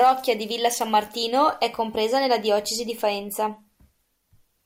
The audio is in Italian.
parrocchia di Villa San Martino è compresa nella Diocesi di Faenza.